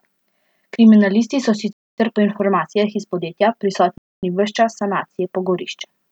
Kriminalisti so sicer po informacijah iz podjetja prisotni ves čas sanacije pogorišča.